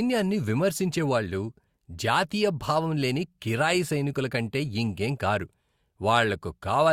సైన్యాన్ని విమర్శించే వాళ్ళు జాతీయ భావం లేని కిరాయి సైనికుల కంటే ఇంకేం కారు. వాళ్ళకు